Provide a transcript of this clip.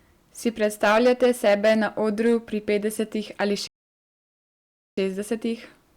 Si predstavljate sebe na odru pri petdesetih ali šestdesetih?